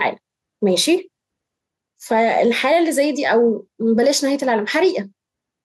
العالم ماشي فالحالة اللي زي دي أو بلاش نهاية العالم حريقة